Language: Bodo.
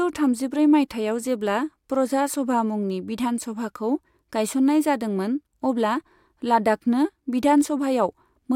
थामजिब्रै मायथाइआव जेब्ला प्रजा सभा मुंनि विधान सभाखौ गायसन्नाय जादोंमोन, अब्ला लाद्दाखनो विधान सभायाव